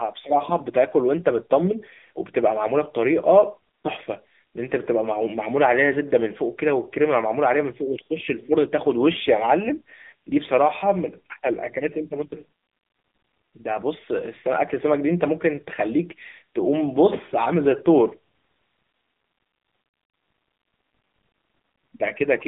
فبصراحه بتاكل وانت بتطمن وبتبقى معموله بطريقه تحفه ان انت بتبقى معمو- معمول عليها زبده من فوق كده والكريمه معمول عليها من فوق وتخش الفرن تاخد وش يا معلم دي بصراحه من احلى الاكلات اللي انت ممكن ده بص الس- اكل السمك دي انت ممكن تخليك تقوم بص عامل زي الطور ده كده